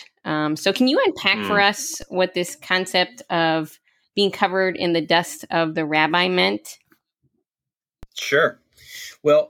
Um, so, can you unpack mm. for hmm. us what this concept of being covered in the dust of the rabbi meant? Sure. Well,